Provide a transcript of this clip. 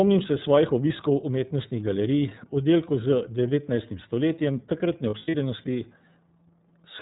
se svojih obiskov umetnostnih galerij, oddelkov z devetnajstim stoletjem, takratne obsedenosti s